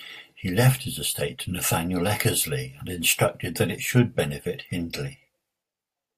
He left his estate to Nathaniel Eckersley and instructed that it should benefit Hindley.